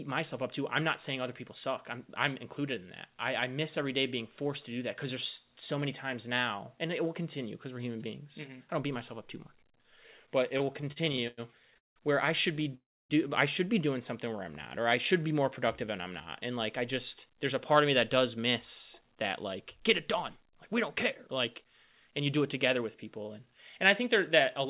myself up too. I'm not saying other people suck. I'm I'm included in that. I, I miss every day being forced to do that because there's so many times now, and it will continue because we're human beings. Mm-hmm. I don't beat myself up too much, but it will continue where I should be do I should be doing something where I'm not, or I should be more productive and I'm not. And like I just there's a part of me that does miss that like get it done. Like we don't care. Like and you do it together with people and and I think there that a